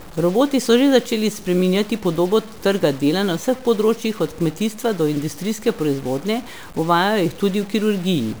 Roboti so že začeli spreminjati podobo trga dela na vseh področjih od kmetijstva do industrijske proizvodnje, uvajajo jih tudi v kirurgiji.